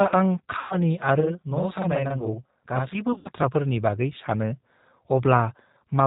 आं खामानि आरो न' सामलायनांगौ गासैबो बाथ्राफोरनि बागै सानो, अब्ला